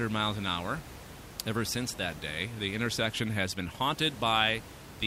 miles an hour. Ever since that day, the intersection has been haunted by